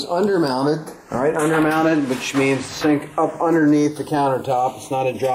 undermounted, all right, undermounted, which means sink up underneath the countertop. It's not a drop